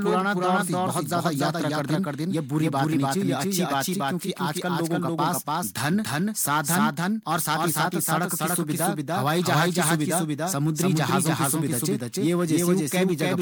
लोग पुराणा दौर सी बहुत ज्यादा यात्रा करदिन। या बुरी बात नी च। आज का लोगों का पास तमाम वू सुविधा छन जु पैली नी होंदी छै। जन कि धन, साधन, सड़क और हवाई जहाज की सुविधा, समुद्री जहाजों की सुविधा च। ये वजह सी वू कै भी